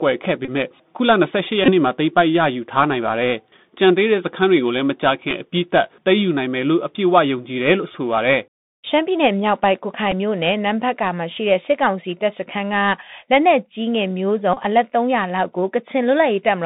ကွယ်ခဲ့ပမဲ့ခုလ28ရက်နေ့မှာသိမ့်ပိုက်ရယူထားနိုင်ပါတယ်။ကြံသေးတဲ့စခန်းတွေကိုလည်းမကြခင်အပိတသိမ့်ယူနိုင်မယ်လို့အပြည့်အဝယုံကြည်တယ်လို့ဆိုပါတယ်ရှမ်းပြည်နယ်မြောက်ပိုင်းကုခိုင်မြို့နယ်နမ်ဖတ်ကာမှာရှိတဲ့စစ်ကောင်စီတပ်စခန်းကလက်နက်ကြီးငယ်မျိုးစုံအလက်300လောက်ကိုကချင်လွတ်လပ်ရေးတပ်မ